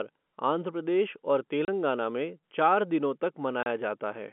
आंध्र प्रदेश और तेलंगाना में चार दिनों तक मनाया जाता है।